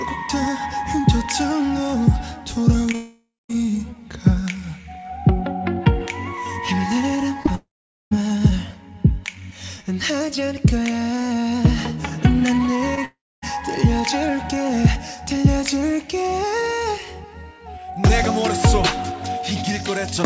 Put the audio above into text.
다 흔들절로 돌아오니까 힘을 내란 말난 하지 않을 거야 난 내게 들려줄게 들려줄게 내가 뭘했어 이 길 걸했잖아